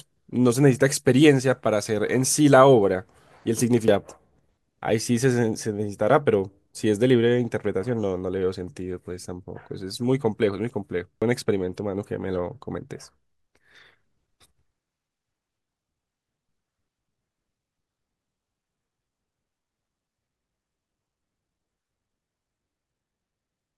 no se necesita experiencia para hacer en sí la obra y el significado ya. Ahí sí se, se- necesitará, pero si es de libre interpretación, no, no le veo sentido, pues tampoco. Es, es muy complejo, es muy complejo. buen experimento, mano, que me lo comentes.